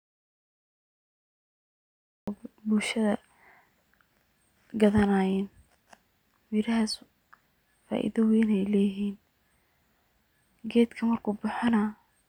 oo bulshada ey gadanayin. Mirahas faido badan ayey leyihin, gedka marku baxana